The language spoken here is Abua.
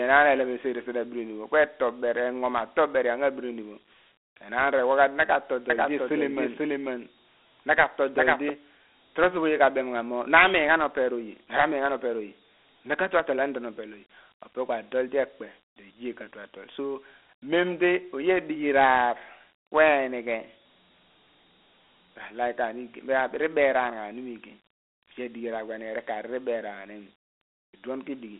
enaan elem esere sien abiri pho ku eto bere ango ma abiri ni pho enaan re wa ghan di na ka tol dol di ese lemen na ka dol di toro toro ba oye ka bem ghen mo na ra miin ghan opeer oye na ra miin ghan opeer oye na ka tu atoleni idipho opeer oye opo ku adol di ekpe oye ka tue atol so mem di oye adi raar kin enighe mi ra like ghaan igey ri beraan ghaani mi igey oye adighi raar ku enighe ekaari ri beraan ghan imi iduon ki dighi